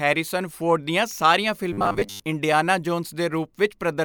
Harrison Ford ਦੀਆਂ ਸਾਰੀਆਂ ਫ਼ਿਲਮਾਂ ਵਿੱਚ ਇੰਡੀਆਨਾ ਜੋਨਸ ਦੇ ਰੂਪ ਵਿੱਚ ਪ੍ਰਦਰਸ਼ਨ